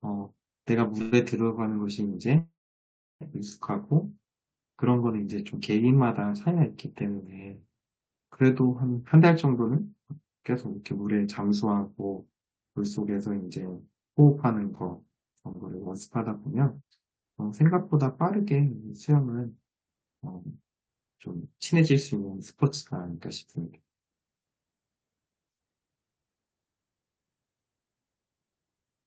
어, 내가 물에 들어가는 것이 이제 익숙하고, 그런 거는 이제 좀 개인마다 차이가 있기 때문에, 그래도 한 한 달 정도는 계속 이렇게 물에 잠수하고 물속에서 이제 호흡하는 거 정도를 연습하다 보면 어, 생각보다 빠르게 수영은 어, 좀 친해질 수 있는 스포츠가 아닐까 싶습니다.